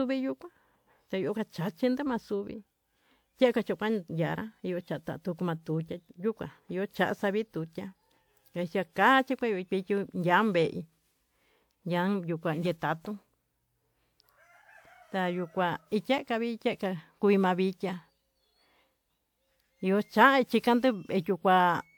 maxuvii yuu kuá, teyuu kandechu kachende maxuu vii yaklan chopa'a yanrá chata tuu matuchiá yuu kua yuu kua xavituchiá vichi kachi tayeyiyu ya'a veí ya'a yuka metatu tayuu kua iya'a kavii yuu kuá kuii mavichi'á yuu cha'a chikanduvi chayuu kuá